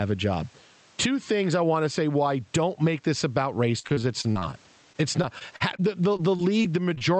have a job. Two things I want to say why don't make this about race because it's not. It's not. The, the, the league, the majority